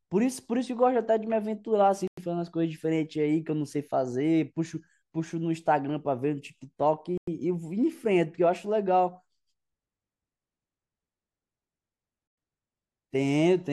Por isso, por isso que eu gosto até de me aventurar, assim, fazendo as coisas diferentes aí que eu não sei fazer. Puxo, puxo no Instagram pra ver, no TikTok e, e vou em frente, porque eu acho legal. Tenho,